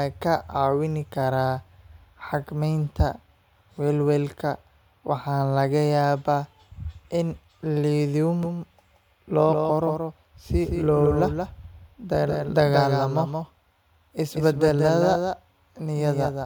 kaa caawin kara xakamaynta welwelka waxaana laga yaabaa in lithium loo qoro si loola dagaallamo isbeddellada niyadda.